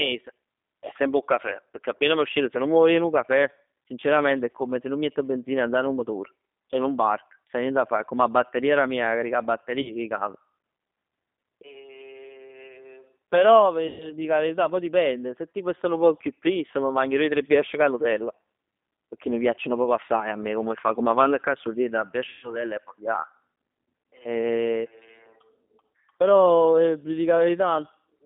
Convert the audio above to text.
cines, è semp 'o cafè. Pecchè appen m' scet, se nun m' vev 'nu cafè, sinceramente è come si nun miett benzin dint 'o motor, ceh nun part. Nun c' sta nient 'a fa, è comm 'a batteria dà mij, 'o caricabatterie co 'e cav. Però vi dico 'a verità poj dipende, se tipo sto nu poc chiù trist m' magn doje o tre brioche cu 'a Nutella, pecchè 'm piacciono proprj assaj 'a me. Comm 'e fa, comm 'a fann cà 'a Surrient, 'a brioche è mondiale. Però vi dico 'a verità